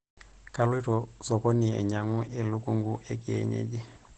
Kaloito sokoni ainyang'u elukunku e kienyeji.